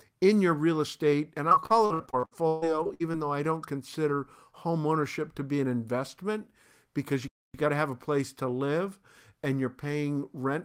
in your real estate. And I'll call it a portfolio, even though I don't consider home ownership to be an investment because you got to have a place to live and you're paying rent,